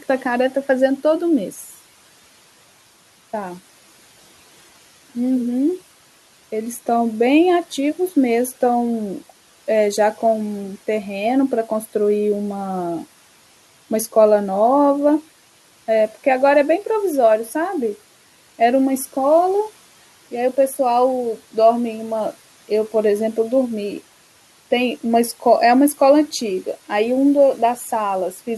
Itacaré tá fazendo todo mês. Tá. Uhum. Eles estão bem ativos mesmo, estão é, já com terreno para construir uma, uma escola nova. É, porque agora é bem provisório, sabe? Era uma escola, e aí o pessoal dorme em uma. Eu, por exemplo, dormi. Tem uma escola, é uma escola antiga. Aí um do- das salas